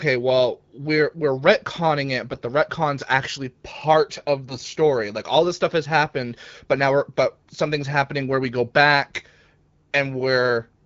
okay well we're we're retconning it but the retcon's actually part of the story like all this stuff has happened but now we're but something's happening where we go back and we're